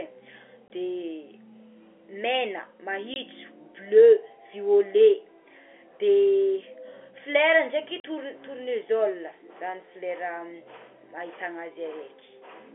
de mena, maitso, bleu violet de flera ndraiky torne- tornezola zany flera ahitana azy araiky.